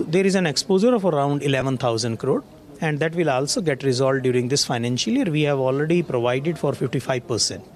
there is an exposure of around 11,000 crore, and that will also get resolved during this financial year. We have already provided for 55%